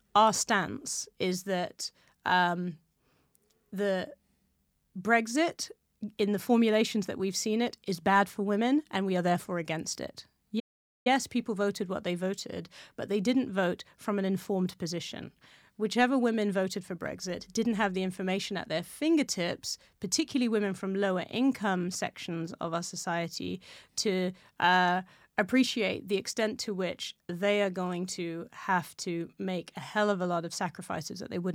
our stance is that um, the Brexit in the formulations that we've seen it, is bad for women, and we are therefore against it. Yes, people voted what they voted, but they didn't vote from an informed position. Whichever women voted for Brexit didn't have the information at their fingertips, particularly women from lower income sections of our society, to uh, appreciate the extent to which they are going to have to make a hell of a lot of sacrifices that they wouldn't